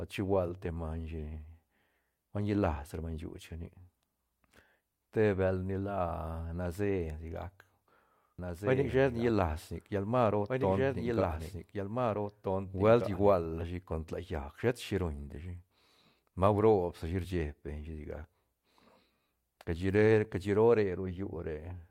bal chigual te maiñ shi maiñ ñilas ra maiñ shuuch ga nic te bël ni la nace sigac vay nic sheta ñilas nic llal maru tont nic nga nic guelt igual rashi con tla llaäc shet shi ruñ dishi mau roobsi shi rche beñ shi sigac cashi re cashi roo re ro llu re